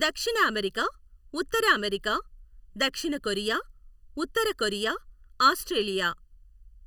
దక్షిణ అమెరికా, ఉత్తర అమెరికా, దక్షిణ కొరియా, ఉత్తర కొరియా, ఆస్ట్రేలియా.